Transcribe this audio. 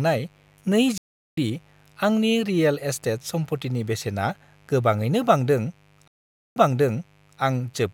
थांनाय 2 दि आंनि real estate सम्पथिनि बेसेना गोबाङैनो बांदों, आं